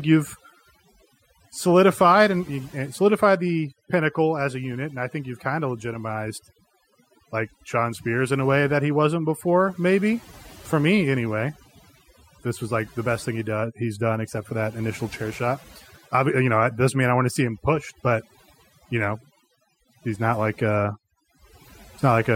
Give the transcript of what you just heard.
you've solidified and, and solidified the pinnacle as a unit, and I think you've kind of legitimized like Shawn Spears in a way that he wasn't before, maybe for me anyway. This was like the best thing he did he's done, except for that initial chair shot. Obviously, you know, it doesn't mean I want to see him pushed, but you know, he's not like a uh, he's not like